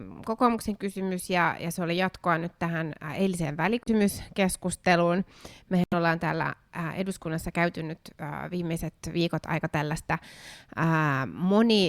kokoomuksen kysymys ja, ja se oli jatkoa nyt tähän äh, eiliseen välikysymyskeskusteluun. Mehän ollaan täällä äh, eduskunnassa käyty nyt äh, viimeiset viikot aika tällaista äh,